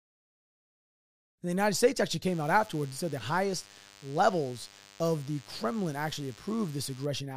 And the United States actually came out afterwards and said the highest levels of the Kremlin actually approved this aggression